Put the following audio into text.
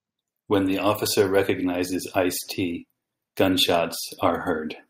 When the officer recognizes Ice-T, gunshots are heard.